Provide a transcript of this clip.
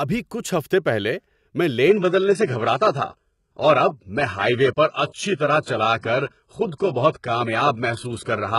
ابھی کچھ ہفتے پہلے، میں لین بدلنے سے گھبراتا تھا، اور اب میں ہائی وے پر اچھی طرح چلا کر خود کو بہت کامیاب محسوس کر رہا